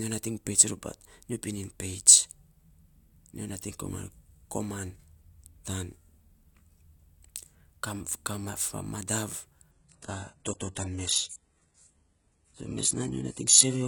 nyo nating peits rou bat, nyo pinin peits. Nyo nating komainy, koman tan a ma famadav ta toto tam mes. Mes nainy nyo nating, seeve